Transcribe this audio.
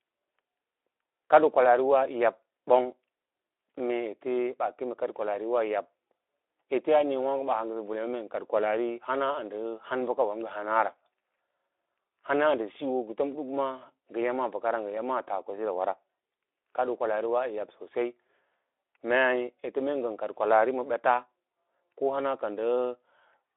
kadoo kwalaariwa yi yap bong mee ete baa kem kwalawa yi yab, ete a niiyawaago haa nga bulte wa mee nga kad kwalaari hana nan bakaw nga hanara hana nda siyao nga tom dukma nga yama bakra nga yamaa kwasirara kadoo walariwa yi yab sosai mei eete mee ngan kad kwaari ma bets ko hana ka nda